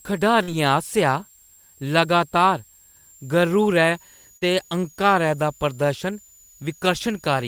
खढारियें आसेआ लगातार गरूरै ते हंकारै दा प्रदर्शन विकर्शनकारी